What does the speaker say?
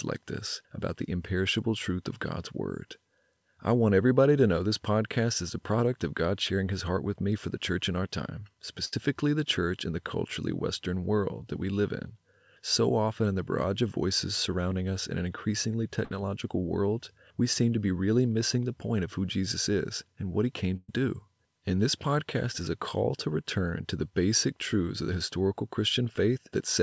like this about the imperishable truth of God's Word. I want everybody to know this podcast is the product of God sharing his heart with me for the church in our time, specifically the church in the culturally Western world that we live in. So often, in the barrage of voices surrounding us in an increasingly technological world, we seem to be really missing the point of who Jesus is and what he came to do and this podcast is a call to return to the basic truths of the historical Christian faith that set